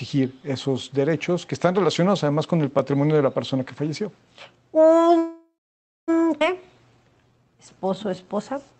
exigir esos derechos que están relacionados además con el patrimonio de la persona que falleció. Un esposo o esposa,